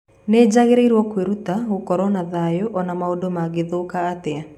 Nĩ njagĩrĩirũo kwĩruta gũkorwo na thayũ o na maũndũ mangĩthũka atĩa.